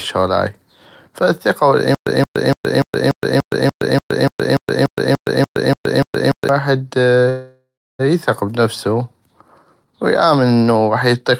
الشغلاي فالثقة ويحد يثق بنفسو ويأمن انو غاح يطيق